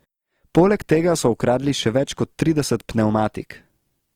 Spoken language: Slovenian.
Poleg tega so ukradli še več kot trideset pnevmatik.